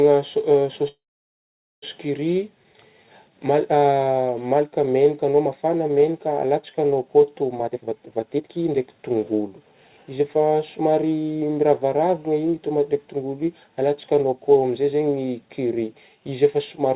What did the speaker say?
saosy ki-curry malaka megnaka anao mafana megnaka alatsakagnao koa tômaty efa voa-voatetiky ndraiky tongolo izy efa somary miravaravina igny tômaty ndraiky dongolo ,alatsakanao koa amin'izey zegny curry izy efa somary